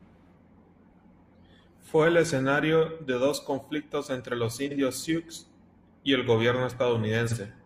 Fue el escenario de dos conflictos entre los indios Sioux y el gobierno estadounidense.